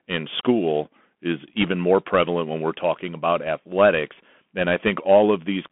and school is even more prevalent when we're talking about athletics. And I think all of these